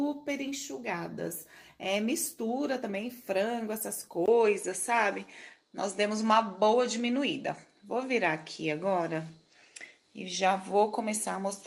enxugadas. É, mistura também frango, essas coisas, sabe? Nós demos uma boa diminuída. Vou virar aqui agora e já vou começar mostrando